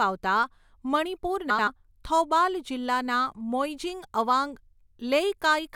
આવતાં મણિપુરના થૌબાલ જિલ્લાના મોઇજિંગ અવાંગ લેઇકાઈ